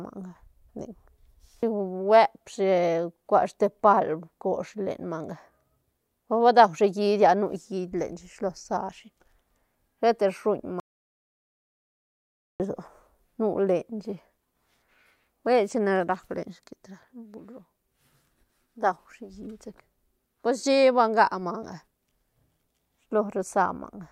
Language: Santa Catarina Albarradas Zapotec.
manga nic chic guep shi cuashi te pal bcoshi len manga com ba daushi hiit ah nu hiit lenshi silo sashi sheta suñ sola nu lenshi hui china rac lenshi queta ran lenshi buil duashi hiit chec pues chi ba nga manga shilo ru sa manga